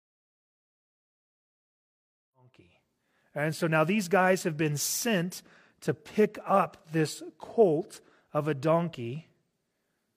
on a colt of a donkey. And so now these guys have been sent to pick up this colt of a donkey